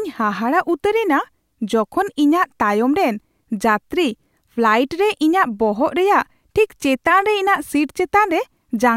ᱦᱟᱦᱟᱲᱟᱜ ᱩᱛᱟᱹᱨ ᱮᱱᱟ ᱡᱚᱠᱷᱚᱱ ᱤᱧᱟᱹᱜ ᱛᱟᱭᱚᱢ ᱨᱮᱱ ᱡᱟᱛᱨᱤ ᱯᱷᱞᱟᱭᱤᱴ ᱨᱮ ᱤᱧᱟᱹᱜ ᱵᱚᱦᱚᱜ ᱨᱮᱭᱟᱜ ᱴᱷᱤᱠ ᱪᱮᱛᱟᱱ ᱨᱮ ᱤᱧᱟᱹᱜ ᱥᱤᱴ ᱪᱮᱛᱟᱱ ᱨᱮ